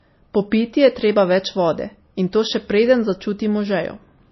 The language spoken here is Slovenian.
Popiti je treba več vode, in to še preden začutimo žejo.